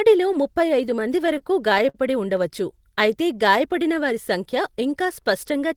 దాడిలో ముప్పై ఐదు మంది వరకు గాయపడి ఉండవచ్చు, అయితే గాయపడిన వారి సంఖ్య ఇంకా స్పష్టంగా